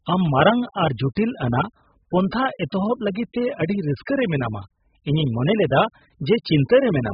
ᱟᱢ ᱢᱟᱨᱟᱝ ᱟᱨ ᱡᱩᱴᱤᱞ ᱟᱱᱟᱜ ᱯᱚᱱᱛᱷᱟ ᱮᱛᱚᱦᱚᱵ ᱞᱟᱹᱜᱤᱫ ᱛᱮ ᱟᱹᱰᱤ ᱨᱟᱹᱥᱠᱟᱹ ᱨᱮ ᱢᱮᱱᱟᱢᱟ ? ᱤᱧᱤᱧ ᱢᱚᱱᱮ ᱞᱮᱫᱟ ᱡᱮ ᱪᱤᱱᱛᱟᱹ ᱨᱮ ᱢᱮᱱᱟᱢᱟ